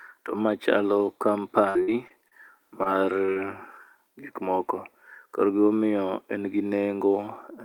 to ma chalo company mar gik moko. Kor gima omiyo en gi nengo e